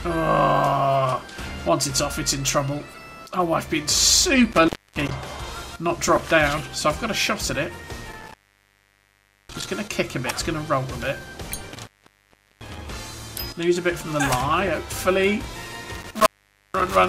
Oh. Once it's off, it's in trouble. Oh, I've been super Not dropped down. So I've got a shot at it. going to kick a bit. It's going to roll a bit. Lose a bit from the lie, hopefully. run.